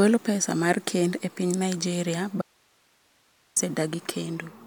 pesa mar kend e piny Naijeria osedagi kendo.